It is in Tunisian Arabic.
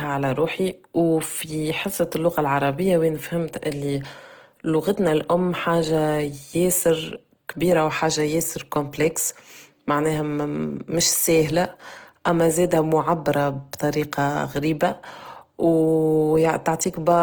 على روحي في حصة اللغة العربية وين فهمت انو لغتنا الام حاجة ياسر كبيرة و حاجة ياسر comlpex مش ساهلة اما زادا معبرة بطريقة غريبة و تعطيك